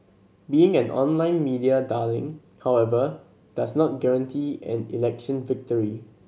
being an online media darling however does not guarantee an election victory